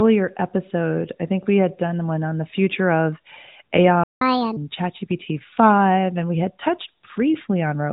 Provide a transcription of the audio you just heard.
earlier episode. I think we had done one on the future of AI and ChatGPT 5, and we had touched briefly on